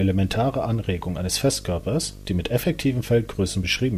elementare Anregung eines Festkörpers, die mit effektiven Feldgrößen beschrieben